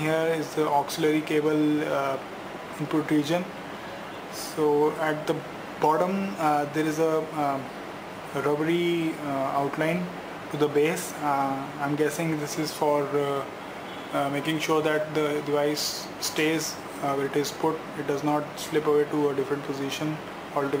here is the auxiliary cable uh, input region so at the bottom uh, there is a, a uh, rubbery outline to the base I'm guessing this is for making sure that the device stays where it is put it does not slip away to a different position altogether